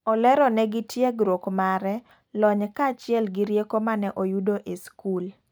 Olero ne gi tiegruok mare ,lony ka achiel gi rieko mane oyudo e skul.